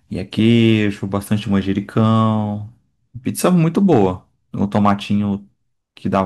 E é queijo, bastante manjericão. Pizza muito boa. Um tomatinho que dava